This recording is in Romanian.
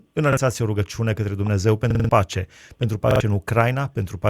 înălțați o rugăciune către Dumnezeu pentru pace. Pentru pace în Ucraina, pentru